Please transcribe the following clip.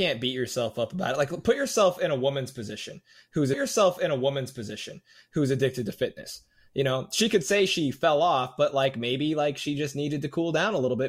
can't beat yourself up about it. Like, put yourself in a woman's position who's addicted to fitness. You know, she could say she fell off, but like maybe like she just needed to cool down a little bit